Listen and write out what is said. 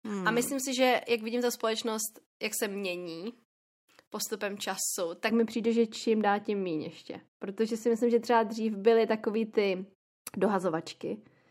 Hmm. A myslím si, že jak vidím ta společnost, jak se mění postupem času, tak mi přijde, že čím dá tím míň ještě. Protože si myslím, že třeba dřív byly takový ty dohazovačky.